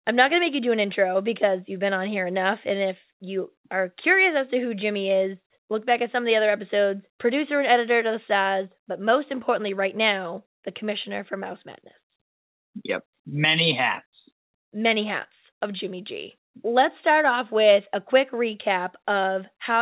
I'm not going to make you do an intro because you've been on here enough. And if you are curious as to who Jimmy is, look back at some of the other episodes, producer and editor to the stars. But most importantly, right now, the commissioner for Mouse Madness. Yep. Many hats. Many hats of Jimmy G. Let's start off with a quick recap of how